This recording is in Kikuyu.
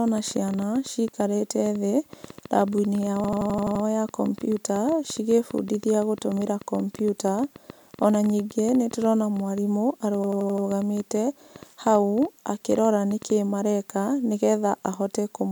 ciana cikarĩte thĩ rambu-inĩ yao ya kompiuta, cigĩbundithia gũtũmĩra kompiuta. Ona ningĩ nĩtũrona mwarimũ, arũgamĩte hau akĩrora nĩkĩ mareka, nĩgetha ahote